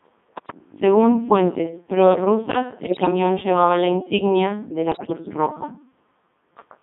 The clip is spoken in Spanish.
Según fuentes prorrusas, el camión llevaba la insignia de la Cruz Roja.